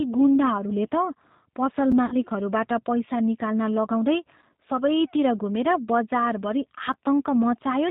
गुन्डाहरूले त पसल मालिकहरूबाट पैसा निकाल्न लगाउँदै सबैतिर घुमेर बजारभरि आतङ्क मच्चायो